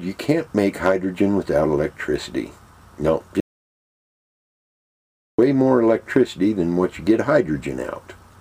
you can't make hydrogen without electricity. No, just way more electricity than what you get hydrogen out.